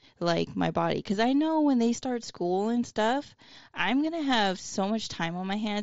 like my body because I know when they start school and stuff, I'm gonna have so much time on my hands